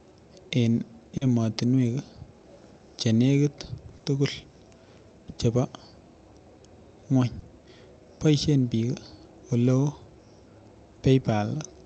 en emotinwek Che negit tugul chebo ngwony boisien bik oleo PayPal